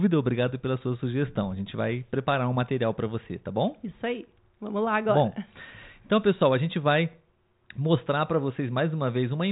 obrigado pela sua sugestão. A gente vai preparar um material para você, tá bom? Isso aí. Vamos lá agora. Bom, então, pessoal, a gente vai mostrar para vocês mais uma vez uma